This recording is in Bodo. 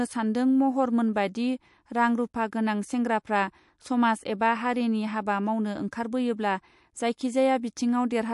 सान्दों महर मोनबादि रां रूपा गोनां सेंग्राफ्रा समाज एबा हारिनि हाबा माउनो ओंखारबोयोब्ला जायखि जाया बिथिङाव